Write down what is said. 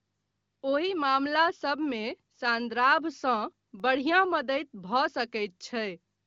ओहि मामलासभमे सान्द्राभसँ बढ़िया मदति भऽ सकैत छै।